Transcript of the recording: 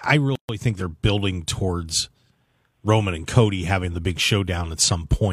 I really think they're building towards Roman and Cody having the big showdown at some point.